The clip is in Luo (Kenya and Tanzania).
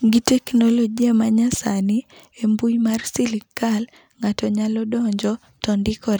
Gi teknolojia ma nyasani e mbui mar sirkal, ng'ato nyalo donjo to ndikore